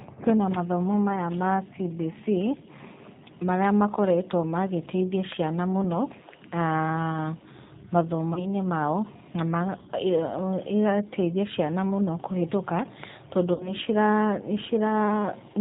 Kwĩ na mathomo maya ma CBC, marĩa makoretwo magĩteithia ciana mũno, aah mathomo-inĩ mao, na ĩgateithia ciana mũno kũhĩtũka, tondũ